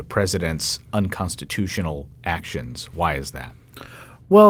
president's unconstitutional actions. Why is that? Well,